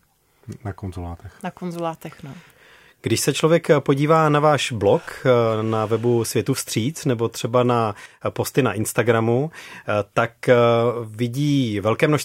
Na konzulátech. Na konzulátech, no. Když se člověk podívá na váš blog na webu Světu vstříc nebo třeba na posty na Instagramu, tak vidí velké množství